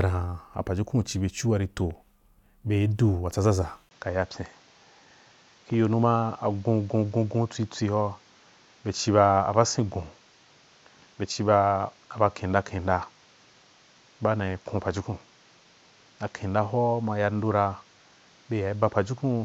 dan pajukun ci byecu warito be du wa tsaʒaʒa wa yapyen kiyo numa agon gon, gon tswi tswi ra be ci ba basen gon be ciba aba kinda, kinda ba nai kon pajukun a kinda hora ma ya ndu ra be yaye ba pajukun